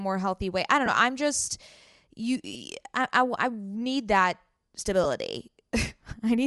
more healthy way. I don't know. I'm just, you, I, I, I need that stability. I need